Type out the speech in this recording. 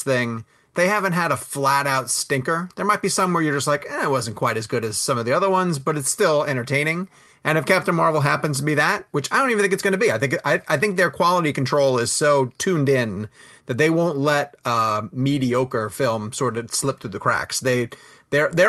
thing they haven't had a flat out stinker. There might be some where you're just like, eh, it wasn't quite as good as some of the other ones, but it's still entertaining. And if Captain Marvel happens to be that, which I don't even think it's going to be, I think I, I think their quality control is so tuned in that they won't let a mediocre film sort of slip through the cracks. They they're they're